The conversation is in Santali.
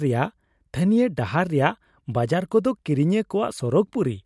ᱨᱮᱭᱟᱜ ᱛᱷᱟᱱᱤᱭᱚ ᱰᱟᱦᱟᱨ ᱨᱮᱭᱟᱜ ᱵᱟᱡᱟᱨ ᱠᱚᱫᱚ ᱠᱤᱨᱤᱧᱤᱭᱟᱹ ᱠᱚᱣᱟᱜ ᱥᱚᱨᱚᱜᱽ ᱯᱩᱨᱤ ᱾